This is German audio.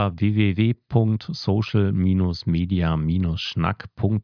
www.social-media-schnack.de